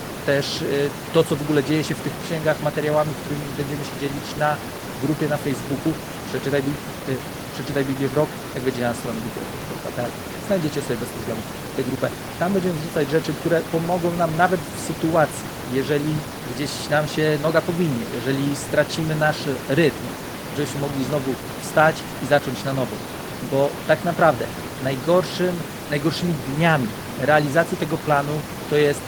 też e, to, co w ogóle dzieje się w tych księgach, materiałami, którymi będziemy się dzielić na grupie na Facebooku, Przeczytaj, y, przeczytaj Biblię w rok, jak wejdziecie na stronę bibliawrok.pl, znajdziecie sobie bez problemu tę grupę. Tam będziemy wrzucać rzeczy, które pomogą nam nawet w sytuacji, jeżeli gdzieś nam się noga powinie, jeżeli stracimy nasz rytm, żebyśmy mogli znowu wstać i zacząć na nowo. Bo tak naprawdę najgorszym, najgorszymi dniami realizacji tego planu to jest